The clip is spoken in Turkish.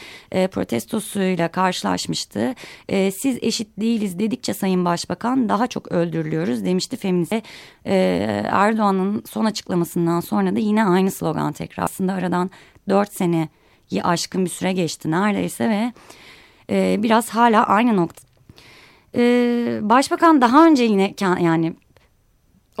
e, protestosuyla karşılaşmıştı. E, siz eşit değiliz dedikçe Sayın Başbakan daha çok öldürülüyoruz demişti feministler ve e, Erdoğan'ın son açıklamasından sonra da yine aynı slogan tekrar Aslında aradan dört seneyi aşkın bir süre geçti neredeyse ve e, biraz hala aynı noktadayız. Ee, Başbakan daha önce yine yani